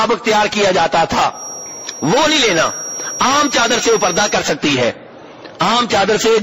तैयार किया जाता था वो नहीं लेना आम चादर से वो पर्दा कर सकती है आम चादर से